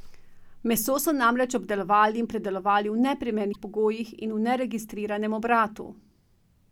Meso so namreč obdelovali in predelovali v neprimernih pogojih in v neregistriranem obratu.